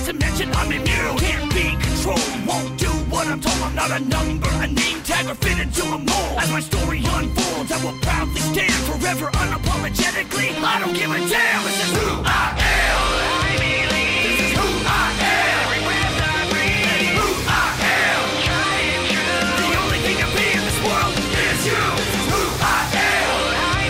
to mention I'm immune Can't be controlled, won't do what I'm told I'm not a number, a name tag, or fit into a mold As my story unfolds, I will proudly stand forever unapologetically I don't give a damn, this is who I am